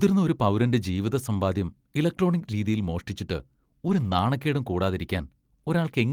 മുതിർന്ന ഒരു പൗരന്റെ ജീവിതസമ്പാദ്യം ഇലക്ട്രോണിക് രീതിയിൽ മോഷ്ടിച്ചിട്ട് ഒരു നാണക്കേടും കൂടാതിരിക്കാൻ ഒരാൾക്ക്